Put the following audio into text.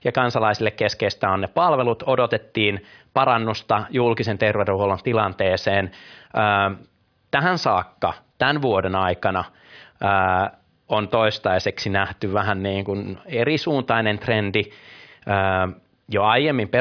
ja kansalaisille keskeistä on ne palvelut. Odotettiin parannusta julkisen terveydenhuollon tilanteeseen. Öö, tähän saakka, tämän vuoden aikana öö, on toistaiseksi nähty vähän niin kuin erisuuntainen trendi öö, jo aiemmin